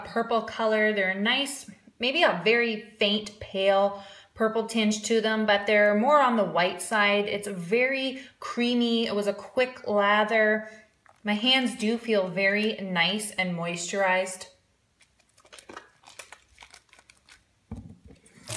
purple color. They're a nice, maybe a very faint pale purple tinge to them, but they're more on the white side. It's very creamy. It was a quick lather. My hands do feel very nice and moisturized.